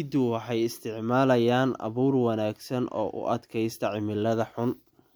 waxay isticmaalayaan abuur wanaagsan oo u adkaysta cimilada xun.